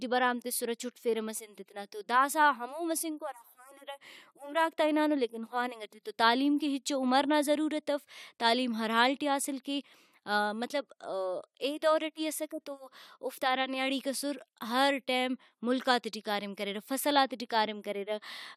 ٹی برام تسرہ چھٹفیرہ مسن تے تینا۔ تو داسہ ہمو مسنکو ہرا خوانرہ عمراک تا ہنانو لیکن خواننگ ٹی او ۔تو تعلیم کہ ہچو عمر نا ضرورت اف تعلیم ہر حال ٹی حاصل مطلب اے دور ٹی اسکہ تو اوفتا ہرا نیاڑیک اسر ہر ٹائم ملکاتے ٹی کاریم کریرہ فصلاتے ٹی کاریم کریرہ